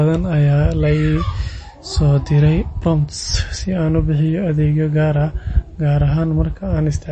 badan ayaa la ii soo diray prompt si aan u bixiyo adeegyo gaar ah, gaar ahaan marka aan